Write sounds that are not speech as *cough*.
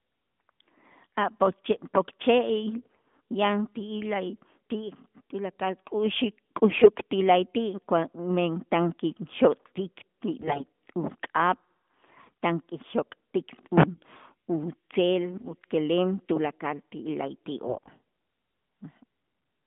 A' pokche' pokche' yanti'ij la'ayti' tulakal kuxik k'uxuk ti la'ayti' cua men tan kixot'ik ti lay uk'ab', tan ixokt'ik *noise* u- utzeel ukelem tulakal ti la'ayti'oo'. *hesitation*